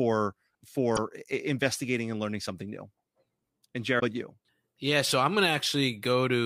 for for eh, eh, investigating and learning something new. And Jared, about you? Yeah, so I'm going to actually go to